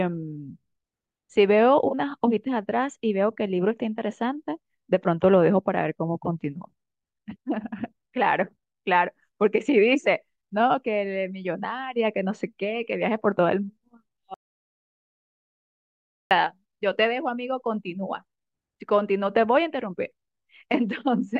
mm, si veo unas hojitas atrás y veo que el libro está interesante, de pronto lo dejo para ver cómo continúa. Claro, claro. Porque si dice, no, que es millonaria, que no sé qué, que viaje por todo el mundo, sea, yo te dejo, amigo, continúa. Si continúo, te voy a interrumpir. Entonces,